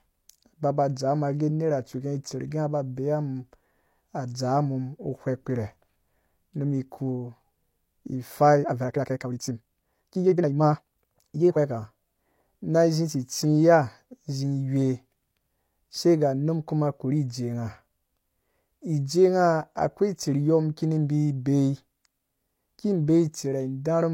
Ba ba dzam ge nera tsuke ngha tser ge ngh ba beya mum a dzaa mu uwɛɛk kpirɛ nu mum ku fai aver kira ka we ri tsim ki yei bina mãã yei wɛɛk ha na zi tsitsi ni ya sai ga num kuma korhi jee ngha ijee ngha akwai tser yɔɔ miki ni beyi ki beyi ki beyi tsera da rhum